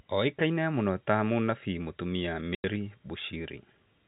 Oĩkaine mũno ta mũnabii mũtumia Mary Bushiri